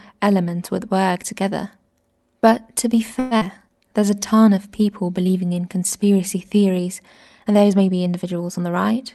elements would work together. But to be fair, there's a ton of people believing in conspiracy theories, and those may be individuals on the right,